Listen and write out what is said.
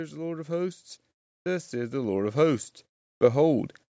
the Lord of hosts? Thus says the Lord of hosts Behold,